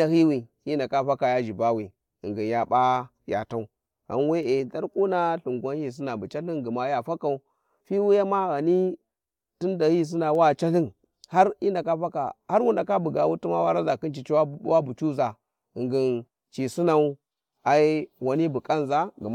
nahyi wi hi ndaka faka zhibawi gringin ya p`a ya tau, ghan Lharkuna lthin gwan hisina bu calthin gma ya Fakau, fiwiya Ma qhani, tunda hi Sina Wa Calthin, har hi ndakafaka, har wu ndaka buga wuti ma wa raza khin cici wa bucuza ghingin ci Sinau al wani bu kanza gma